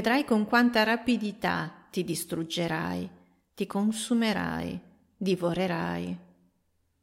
vedrai con quanta rapidità ti distruggerai, ti consumerai, divorerai.